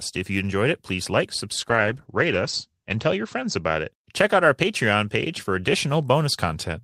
If you enjoyed it, please like, subscribe, rate us, and tell your friends about it. Check out our Patreon page for additional bonus content